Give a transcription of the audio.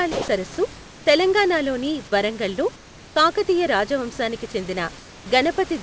సరస్సు తెలంగాణలోని వరంగల్లో కాకతీయ రాజవంశానికి చెందిన గణపతి